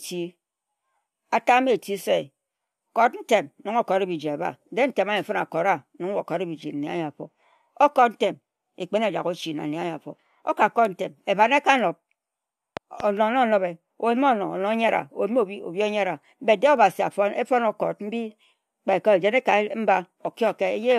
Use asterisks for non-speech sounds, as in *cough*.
eti, atan eti se kot ntem ne nung okofie biji eba. Dehe ntem ayo fenna akora akot biji ebhi nung we okot bijiebhe. Okot ntem nne okpin na nne anyo afo Ebhan ekanob. Onor na onorobe. Oyim onor, onor oyera oyim obhi obhi oyera. *unintelligible* efum okot obhasi mbi ojenne ka mba, okei kei, otor se eyhe,